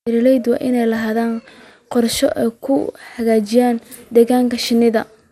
Beeralayda waa inay lahaadaan qorshooyin ay ku hagaajinayaan deegaanka shinnida.